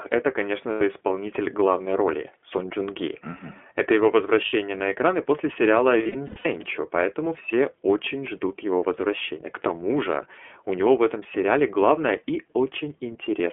это, конечно же, исполнитель главной роли, Сон Джун Ги. Угу. Это его возвращение на экраны после сериала «Винсенчо», поэтому все очень ждут его возвращения. К тому же, у него в этом сериале главная и очень интересная